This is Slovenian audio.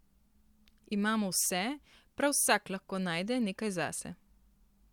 Imamo vse, prav vsak lahko najde nekaj zase.